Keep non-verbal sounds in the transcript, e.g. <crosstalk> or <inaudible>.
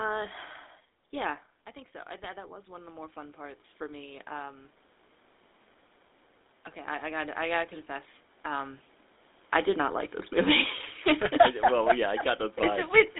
Uh, yeah, I think so. I, that that was one of the more fun parts for me. Um. Okay, I, I got I gotta confess. Um, I did not like this movie. <laughs> well, yeah, I got those vibes. It's,